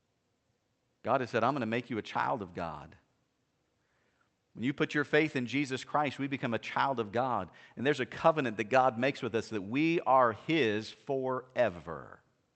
God has said, I'm going to make you a child of God. When you put your faith in Jesus Christ, we become a child of God. And there's a covenant that God makes with us that we are His forever.